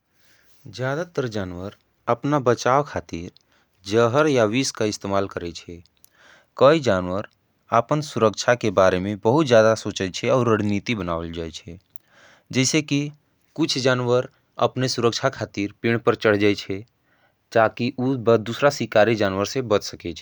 ज़्यादतर जानवर अपना बचाव खातीर जहर या वीस का इस्तमाल करेंचे। कई जानवर आपन सुरक्षा के बारे में बहुत ज़्यादा सोचेंचे और रड़नीती बनावल जायेंचे। जैसे कि कुछ जानवर अपने सुरक्षा खातीर पेण पर चड़ जायेंचे चाकि उन दूसरा सिकारी जानवर से बच सकेंचे।